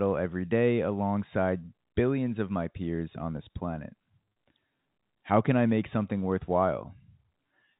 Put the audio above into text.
every day alongside billions of my peers on this planet. How can I make something worthwhile?